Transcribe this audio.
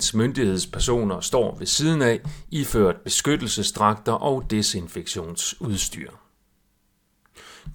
myndighedspersoner står ved siden af iført beskyttelsesdragter og desinfektionsudstyr.